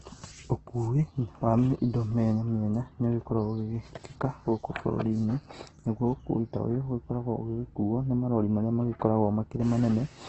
Ũkui wa indo mĩanya mĩanya nĩ ũgĩkoragwo ũgĩgĩkĩka gũkũ bũrũri-inĩ, naguo ũkui ta ũyũ ũgĩgĩkoragwo ũgĩgĩkuo nĩ marori marĩa magĩkoragwo makĩrĩ manene. Na